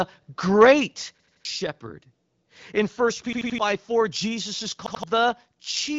great shepherd. In 1 Peter 5 4, Jesus is called the chief